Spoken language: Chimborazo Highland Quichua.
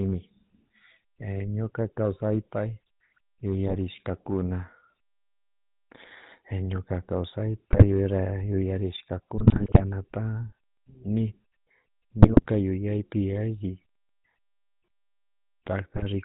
ñuka kawsaypay yuyarishkakuna ñuka kawsaypay yuyarishkakuna yanapakmi ñuka yuyaypi alli pakna